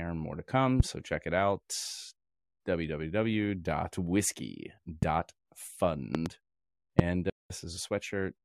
there and more to come. So check it out www.whiskey.fund. And uh, this is a sweatshirt, a